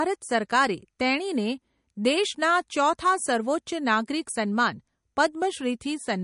ભારત સરકારે તેણીને દેશના ચોથા સર્વોચ્ચ નાગરિક સન્માન, પદ્મ શ્રીથી